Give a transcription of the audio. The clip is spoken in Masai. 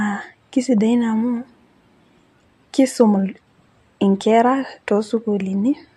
naakisidain amu kisum nkera too sukuulini,